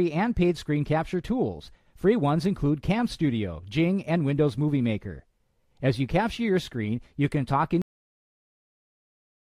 and paid screen capture tools. Free ones include Cam Studio, Jing, and Windows Movie Maker. As you capture your screen, you can talk into